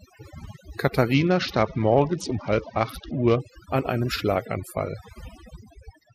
Katharina starb morgens um halb acht Uhr an einem Schlaganfall.